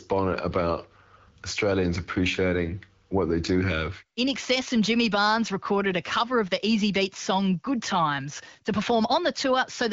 bonnet about Australians appreciating what they do have. INXS and Jimmy Barnes recorded a cover of the Easy Beat song Good Times to perform on the tour so